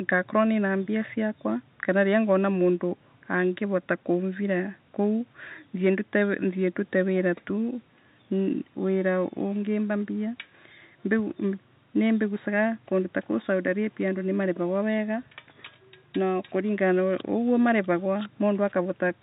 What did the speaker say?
ngakorwa ni na mbia ciakwa, kana riria ngona mundu ungivota kumbira kuu, thie ndute wira tu, wira ungimva mbia. Nimbigucaga kundu ta kuu Saudi arabia andu nimarivagwa wega, kulingana na uguo marivogwa; mundu akovata